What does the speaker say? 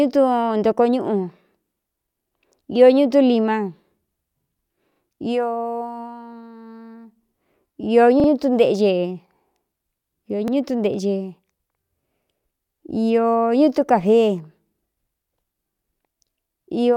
ñú tu ntoko ñuꞌu iō ñu tú limá iō ñunꞌe ō ñú tunteꞌce i ñútú kafee